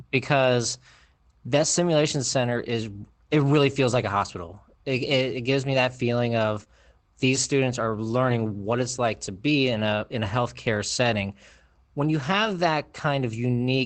because that simulation center is it really feels like a hospital. It, it, it gives me that feeling of these students are learning what it's like to be in a in a healthcare setting. When you have that kind of unique